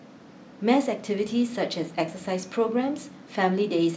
mass activities such as exercise programmes family days